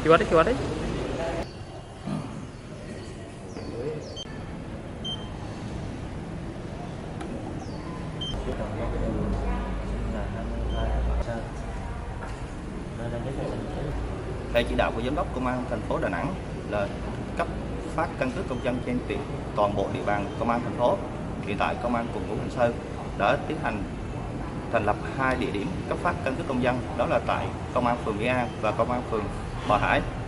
theo chỉ đạo của giám đốc công an thành phố Đà Nẵng là cấp phát căn cước công dân trên toàn bộ địa bàn công an thành phố hiện tại công an quận Ngũ Hành Sơn đã tiến hành thành lập hai địa điểm cấp phát căn cước công dân đó là tại công an phường Mỹ An và công an phường Bờ Hải.